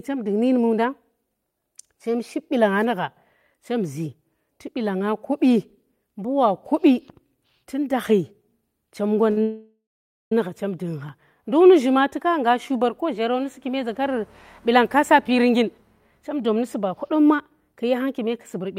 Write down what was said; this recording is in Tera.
chem dung nu yie mung ndang chen ship bilanga nu gha chem zi, tu bilanga kubi, mbu wa kubi tu ndalchi chem ngot nu gha chem dung gha- Nduka nu zhu me fulka nga shuber zhava nu si kune si me za ker ɓi len ka sa pi ri nga chem dop nu si ba kadomma ku yi hem kino len subur